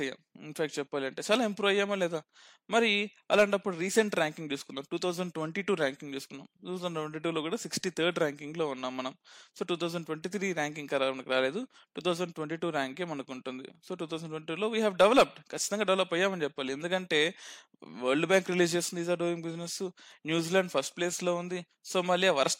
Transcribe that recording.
అయ్యాం చెప్పాలి చెప్పాలంటే చాలా ఇంప్రూవ్ అయ్యామా లేదా మరి అలాంటప్పుడు రీసెంట్ ర్యాంకింగ్ తీసుకున్నాం two thousand twenty two ranking చూసుకున్నాం టూ థౌజండ్ ట్వంటీ టూలో కూడా సిక్స్టీ థర్డ్ ర్యాంకింగ్లో ఉన్నాం మనం so two thousand twenty three ranking కరా మనకు రాలేదు టూ థౌసండ్ ట్వంటీ టూ ర్యాంకే మనకు ఉంటుంది సో టూ థౌసండ్ ట్వంటీ టూలో వీ హ్యావ్ డెవలప్డ్ ఖచ్చితంగా డెవలప్ అయ్యామని చెప్పాలి ఎందుకంటే వరల్డ్ బ్యాంక్ రిలీజ్ చేస్తుంది ease of doing business New Zealand first ప్లేస్లో ఉంది సోమాలియా వరస్ట్